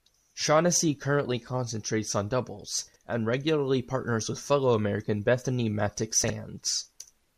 Shaughnessy currently concentrates on doubles, and regularly partners with fellow American Bethanie Mattek-Sands.